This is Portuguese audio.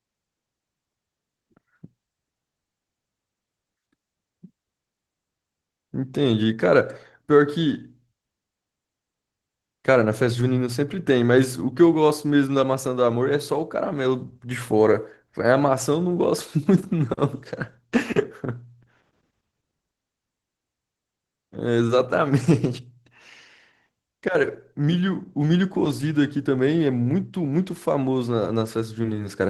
Entendi. Cara, pior que Cara, na festa junina sempre tem, mas o que eu gosto mesmo da maçã do amor é só o caramelo de fora. A maçã eu não gosto muito, não, cara. É, exatamente. Cara, milho, o milho cozido aqui também é muito, muito famoso na- nas festas juninas, cara.